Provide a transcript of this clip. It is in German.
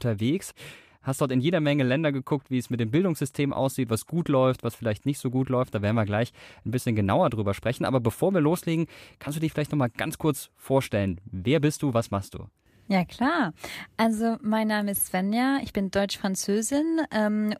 unterwegs. Hast dort in jeder Menge Länder geguckt, wie es mit dem Bildungssystem aussieht, was gut läuft, was vielleicht nicht so gut läuft. Da werden wir gleich ein bisschen genauer drüber sprechen. Aber bevor wir loslegen, kannst du dich vielleicht nochmal ganz kurz vorstellen. Wer bist du? Was machst du? Ja, klar. Also mein Name ist Svenja, ich bin Deutsch-Französin ähm,